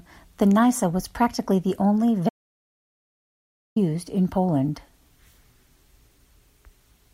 the Nysa was practically the only used in Poland.